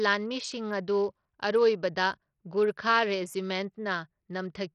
ꯂꯥꯟꯃꯤꯁꯤꯡ ꯑꯗꯨ ꯑꯔꯣꯏꯕꯗ ꯒꯨꯔꯈꯥ ꯔꯦꯖꯤꯃꯦꯟꯠꯅ ꯅꯝꯊꯈꯤ꯫